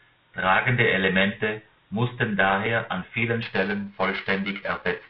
Tragende Elemente mussten daher an vielen Stellen vollständig ersetzt